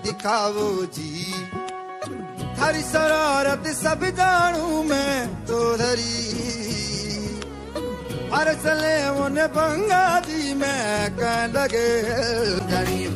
दिखाओ जी थारी शरारत सब जानू मैं तो धरी हर चले उन बंगा दी मैं कह लगे धरी